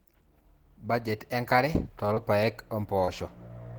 budget enkare toolpaek o mpoosho